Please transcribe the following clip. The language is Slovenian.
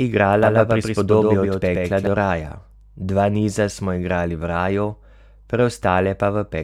igrala v prispodobi od pekla do raja, dva niza smo igrali v raju, preostale pa v